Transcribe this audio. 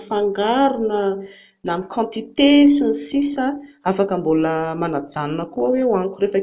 fangaro na ny quantité sy ny sisa, afaka mbola manajanona koa aho hoe hohaniko rehefa